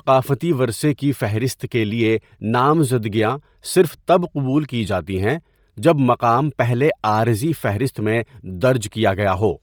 ثقافتی ورثے کی فہرست کے لیے نامزدگیاں صرف تب قبول کی جاتی ہیں جب مقام پہلے عارضی فہرست میں درج کیا گیا ہو۔